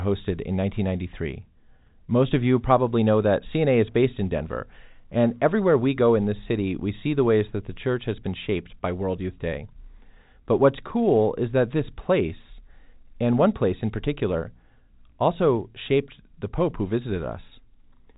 hosted in 1993. Most of you probably know that CNA is based in Denver, and everywhere we go in this city, we see the ways that the church has been shaped by World Youth Day. But what's cool is that this place, and one place in particular, also shaped the Pope who visited us.